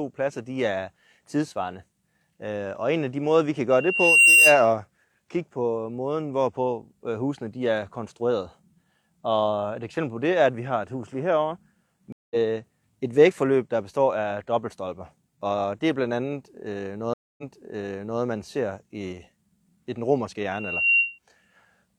pladser de er tidsvarende. Øh, og en af de måder, vi kan gøre det på, det er at kigge på måden, hvorpå øh, husene de er konstrueret. Og et eksempel på det er, at vi har et hus lige herovre med et vægforløb, der består af dobbeltstolper. Og det er blandt andet øh, noget, man ser i i den romerske jernalder.